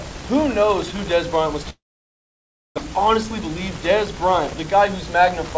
who knows who Dez Bryant was honestly believe Dez Bryant, the guy who's magnified